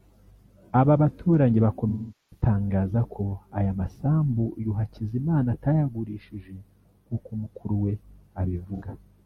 Aba baturanyi bakomeza batangaza ko aya masambu uyu Hakizimana atayagurishije nk’uko mukuru we abivuga